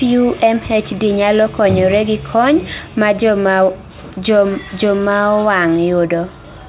FUMHD nyalo konyore gi kony ma jomaowang' yudo